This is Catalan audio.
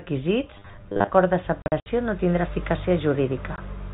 requisits, l'acord de separació no tindrà eficàcia jurídica.